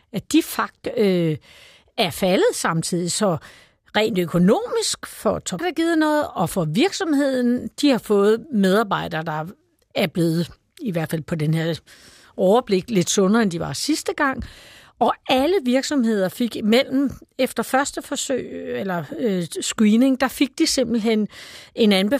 at de faktisk øh, er faldet samtidig. Så rent økonomisk for Top har der givet noget, og for virksomheden, de har fået medarbejdere, der er blevet, i hvert fald på den her overblik, lidt sundere, end de var sidste gang. Og alle virksomheder fik mellem, efter første forsøg eller øh, screening, der fik de simpelthen en